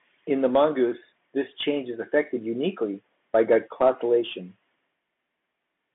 In the mongoose, this change is effected uniquely, by glycosylation.